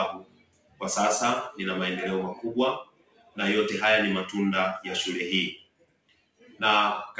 kwa sasa nina maendeleo makubwa, na yote haya ni matunda ya shule hii. Na